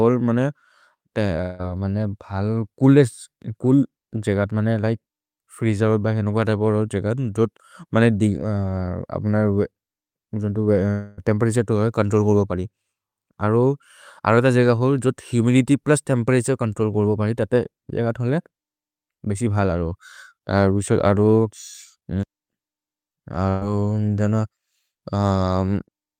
होल् मनयम् चूल् जगद् लिके जगद् मनयम् तेम्पेरतुरे तो चोन्त्रोल् कोरो परि अरो हुमिदित्य् प्लुस् तेम्पेरतुरे चोन्त्रोल् कोरो परि। भेसि भल् अरो अरो अरो दन